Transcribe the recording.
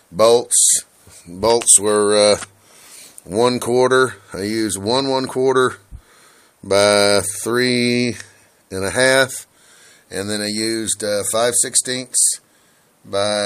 bolts. Bolts were uh, one quarter. I used one one quarter by three and a half and then I used uh, 5 sixteenths by